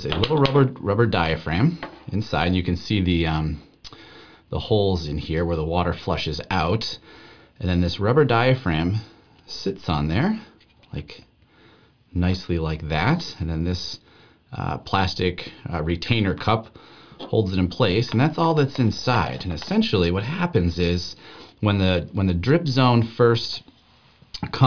a little rubber, rubber diaphragm inside. You can see the, um, the holes in here where the water flushes out. And then this rubber diaphragm sits on there, like nicely like that. And then this uh, plastic uh, retainer cup holds it in place, and that's all that's inside. And essentially, what happens is when the when the drip zone first